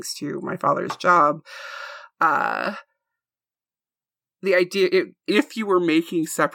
to my father's job. Uh, the idea it, if you were making separate